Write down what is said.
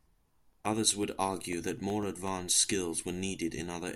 Others would argue that more advanced skills were needed in other